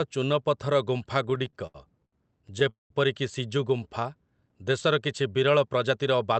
ଚୂନପଥର ଗୁମ୍ଫାଗୁଡ଼ିକ, ଯେପରିକି ସିଜୁ ଗୁମ୍ଫା, ଦେଶର କିଛି ବିରଳ ପ୍ରଜାତିର